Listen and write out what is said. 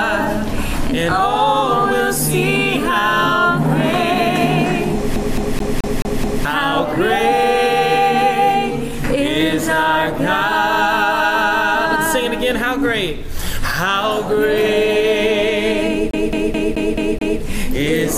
God, and all will see how great, how great is our God. Let's sing it again, how great, how great is